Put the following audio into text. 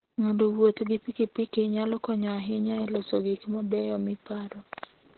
Ng'ado wuoth gi pikipiki nyalo konyo ahinya e loso gik mabeyo miparo.